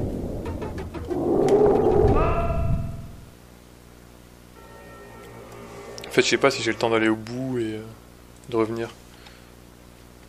En fait, je sais pas si j'ai le temps d'aller au bout et euh, de revenir.